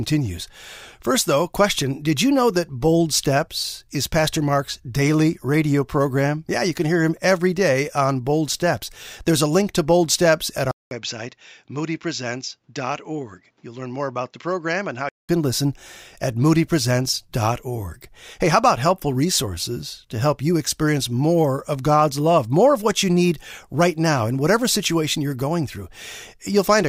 continues. First, though, question Did you know that Bold Steps is Pastor Mark's daily radio program? Yeah, you can hear him every day on Bold Steps. There's a link to Bold Steps at our website, moodypresents.org. You'll learn more about the program and how you can listen at moodypresents.org. Hey, how about helpful resources to help you experience more of God's love, more of what you need right now in whatever situation you're going through? you'll find a